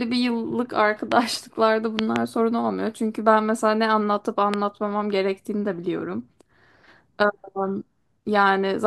bir yıllık arkadaşlıklarda bunlar sorun olmuyor. Çünkü ben mesela ne anlatıp anlatmamam gerektiğini de biliyorum. Ee, Yani